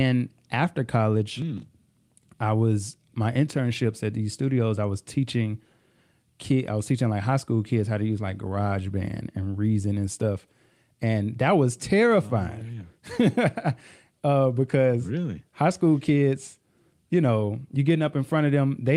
then after college, mm. I was my internships at these studios. I was teaching kid. I was teaching like high school kids how to use like GarageBand and Reason and stuff, and that was terrifying. Oh, yeah. uh, because really, high school kids, you know, you getting up in front of them. They